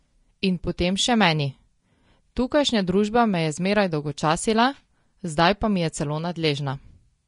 In potem še meni: 'Tukajšnja družba me je zmeraj dolgočasila, zdaj pa mi je celo nadležna.